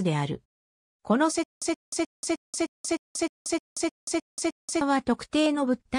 である。この説は特定の物体